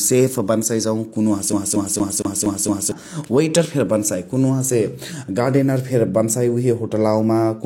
सेफ बन्साइ जौ कुहुनु हसे वेटर फेरी बन्साइ । कुनुहु हसे गार्डेनर फेरी बन्साइ उहे होटलावमा ।